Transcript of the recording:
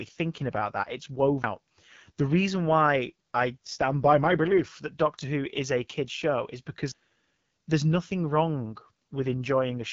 be thinking about that. It's woven throughout. The reason why I stand by my belief that Doctor Who is a kid show is because there's nothing wrong with enjoying a